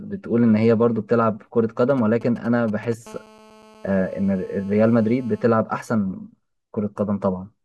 بتقول ان هي برضو بتلعب كرة قدم ولكن انا بحس آه، ان ريال مدريد بتلعب احسن كرة قدم طبعا